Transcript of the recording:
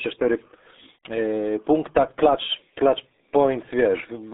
yy, punkta, klacz, klacz points, wiesz, w